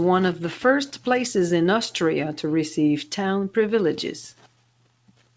one of the first places in Austria to receive town privileges.